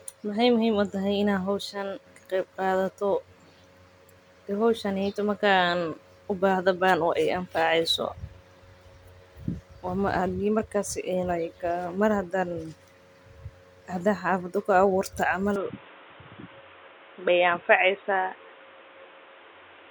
Maxeey muhiim utahay in aad howshan ka qeyb qaato waay i anfaceysa mar hadaan xafada ku abuurto waay i anfaceysa.